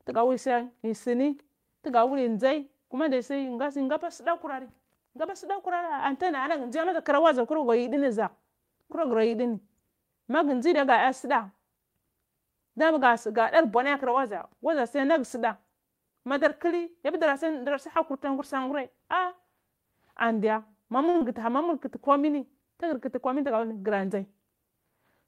togo da wul tini yisini tugo da wul yin zi yisi yi gaba suga kur ori gu ngaba sudo kurari a ant yi hana glrh aga ndzi atu kra waza kuro go yidi ni tsuwai kuro guro yidini magu ndzi diya gurango suda dama go dar buvonoi ahuro waza aza asunwo nagu su da madar kli yapir dora sunwa hakur tuni akwi songurai ah ani diyo momu ngiti amo mur puti omai ni tigir tati komai ni diya gura ndza